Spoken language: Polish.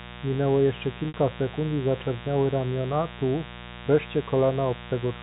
"Minęło jeszcze kilka sekund i zaczerniały ramiona, tułów, wreszcie kolana obcego